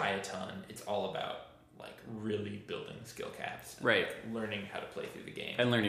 a ton. It's all about like really building skill caps, right? Like learning how to play through the game and learning